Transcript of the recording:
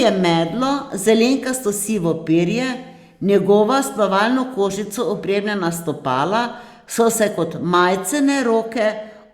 je medlo, zelenkasto sivo perje, njegova s plavalno kožico opremljena stopala so se kot majcene roke